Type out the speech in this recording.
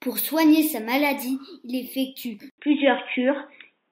Pour soigner sa maladie, il effectue plusieurs cures